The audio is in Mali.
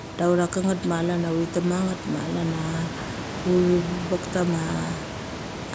da utha keng nget ma chlan cha uthi tek ma nget ma chlan